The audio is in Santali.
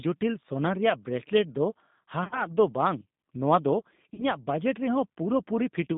ᱡᱚᱴᱤᱞ ᱥᱳᱱᱟ ᱨᱮᱭᱟᱜ ᱵᱨᱮᱥᱞᱮᱴ ᱫᱚ ᱦᱟᱦᱟᱲᱟᱜ ᱫᱚ ᱵᱟᱝ, ᱱᱚᱶᱟ ᱫᱚ ᱤᱧᱟᱹᱜ ᱵᱟᱡᱮᱴ ᱨᱮᱦᱚᱸ ᱯᱩᱨᱟᱹ ᱯᱩᱨᱤᱭ ᱯᱷᱤᱴᱚᱜᱼᱟ